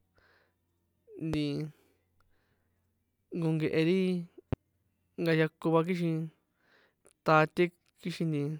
nti nko kehe ri nkayakon va kixin ṭate kixin ti